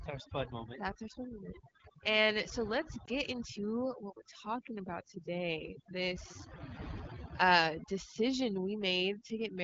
our spud moment. That's our spud moment. And so let's get into what we're talking about today. This uh, decision we made to get